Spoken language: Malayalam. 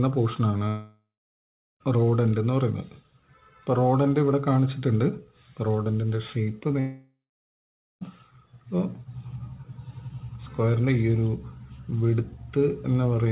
പോർഷനാണ് റോഡൻ്റ് എന്ന് പറയുന്നത് ഇപ്പോൾ റോഡൻ്റ് ഇവിടെ കാണിച്ചിട്ടുണ്ട് റോഡൻ്റിൻ്റെ ഷേപ്പ് അപ്പോൾ സ്ക്വയറിൻ്റെ ഈ ഒരു വെടുത്ത് എന്ന്